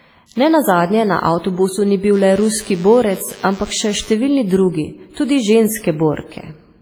Ne nazadnje na avtobusu ni bil le ruski borec, ampak še številni drugi, tudi ženske borke ...